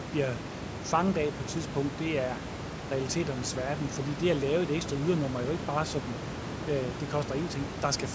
bliver fanget af på et tidspunkt, det er realiteternes verden, fordi det at lave et ekstra ydernummer er jo ikke bare sådan Øh, det koster ingenting. Der skal